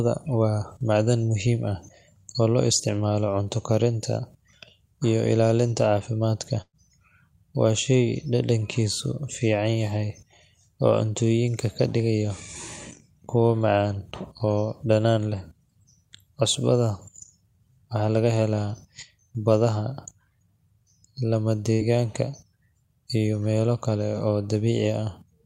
waa macdan muhiim ah oo loo isticmaalo cunto karinta iyo ilaalinta caafimaadka. Waa shey dhadhankiisu fiican yahay oo cunnooyinka ka dhigaya kuwo macaan oo dhadhan leh. Cusbada waxaa laga helaa badaha, lamadegaanka, iyo meelo kale oo dabiici ah.